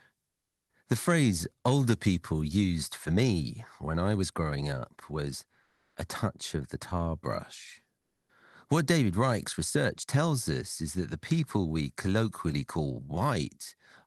The phrase older people used for me when I was growing up was a touch of the tar brush. What David Reich's research tells us is that the people we colloquially call white